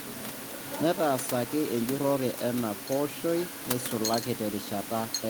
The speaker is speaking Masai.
Netaasaki enjurrore ena pooshoi neisulaki terishata